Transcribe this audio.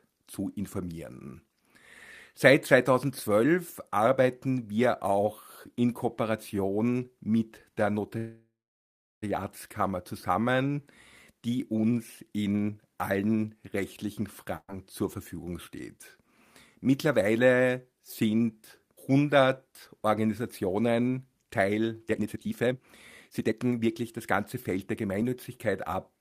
zu informieren. Seit 2012 arbeiten wir auch in Kooperation mit der Notariatskammer zusammen, die uns in allen rechtlichen Fragen zur Verfügung steht. Mittlerweile sind 100 Organisationen Teil der Initiative. Sie decken wirklich das ganze Feld der Gemeinnützigkeit ab,